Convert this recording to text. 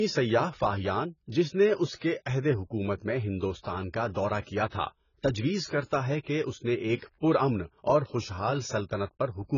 سیاح فاہین، جس نے اس کے عہد حکومت میں ہندوستان کا دورہ کیا تھا، تجویز کرتا ہے کہ اس نے ایک پرامن اور خوشحال سلطنت پر حکومت